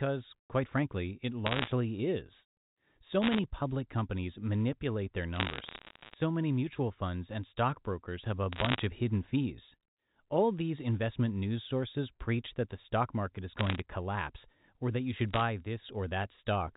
because, quite frankly, it largely is. So many public companies manipulate their numbers. So many mutual funds and stockbrokers have a bunch of hidden fees. All these investment news sources preach that the stock market is going to collapse or that you should buy this or that stock